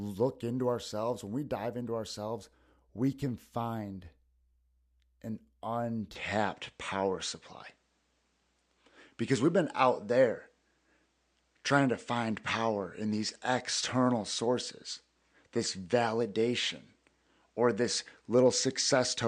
look into ourselves, when we dive into ourselves, we can find an untapped power supply. Because we've been out there trying to find power in these external sources, this validation, or this little success